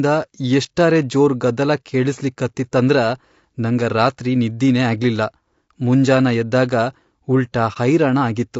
ಎಷ್ಟರೇ ಜೋರ್ ಗದ್ದಲಾ ಕೇಳಸ್ಲಿಕತ್ತಿತ್ತಂದ್ರ ನಂಗ ರಾತ್ರಿ ನಿದ್ದಿನೇ ಆಗ್ಲಿಲ್ಲ, ಮುಂಜಾನ ಎದ್ದಾಗ ಉಲ್ಟಾ ಹೈರಾಣ ಆಗಿತ್ತು.